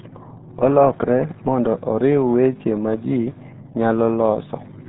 Olokre mondo oriw weche ma ji nyalo loso